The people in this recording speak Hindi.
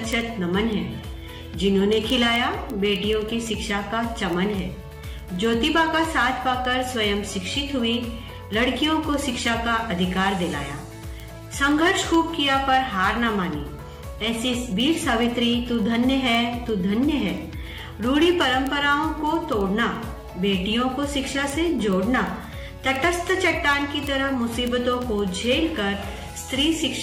शत नमन है जिन्होंने खिलाया बेटियों की शिक्षा का चमन है ज्योतिबा का साथ पाकर स्वयं शिक्षित हुई लड़कियों को शिक्षा का अधिकार दिलाया संघर्ष खूब किया पर हार ना मानी ऐसी वीर सावित्री तू धन्य है तू धन्य है रूढ़ी परंपराओं को तोड़ना बेटियों को शिक्षा से जोड़ना तटस्थ चट्टान की तरह मुसीबतों को झेल कर स्त्री शिक्षा